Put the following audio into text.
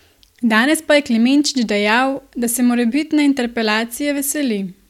Danes pa je Klemenčič dejal, da se morebitne interpelacije veseli.